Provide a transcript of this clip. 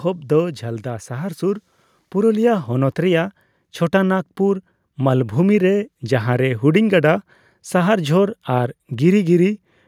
ᱮᱛᱚᱦᱚᱵ ᱫᱚ ᱡᱷᱟᱞᱫᱟ ᱥᱟᱦᱟᱨ ᱥᱩᱨ, ᱯᱩᱨᱩᱞᱤᱭᱟᱹ ᱦᱚᱱᱚᱛ ᱨᱮᱱᱟᱜ ᱪᱷᱳᱴᱚᱱᱟᱜᱽᱯᱩᱨ ᱢᱟᱞᱵᱷᱩᱢᱤ ᱨᱮ, ᱡᱟᱦᱟᱸᱨᱮ ᱦᱩᱰᱤᱧ ᱜᱟᱰᱟ ᱥᱟᱦᱟᱨᱡᱷᱳᱨ ᱟᱨ ᱜᱤᱨᱤᱜᱤᱨᱤ